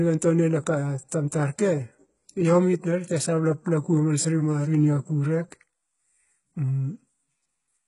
hangen tua nela tamta rke. e yomi tna ri te sabla paplaku hamansa ri marro i niaku rek.